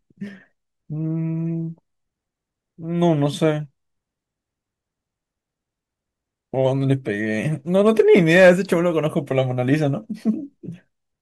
Mm, no, no sé. ¿O dónde le pegué? No, no tenía ni idea. Ese chavo lo conozco por la Mona Lisa, ¿no?